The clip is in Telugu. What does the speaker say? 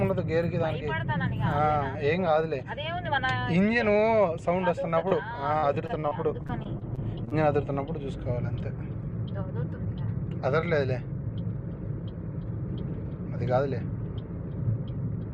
ఉండదు గేర్కి దానికి ఏం కాదులే ఇంజన్ ఇంజిన్ సౌండ్ వస్తున్నప్పుడు అదురుతున్నప్పుడు అందుకని ఇంజిన్ అదురుతున్నప్పుడు చూసుకోవాలి అంతే అదరలేదులే అది కాదులే